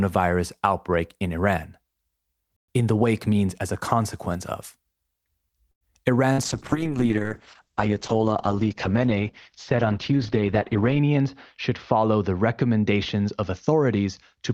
coronavirus outbreak in Iran. In the wake means as a consequence of. Iran's supreme leader, Ayatollah Ali Khamenei, said on Tuesday that Iranians should follow the recommendations of authorities to